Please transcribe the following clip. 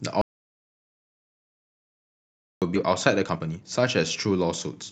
the will be outside the company such as through lawsuits